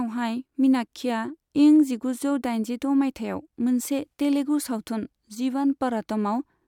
उनावहाय, मीनाक्षीआ इं जिगुजौ दाइजिद' माइथायाव मोनसे तेलुगु सावथुन, जीवन प'रटमआव